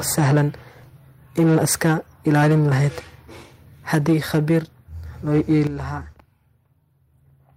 sahlan in la iska ilaalin lahaa haddii khabiir loo yeeri lahaa.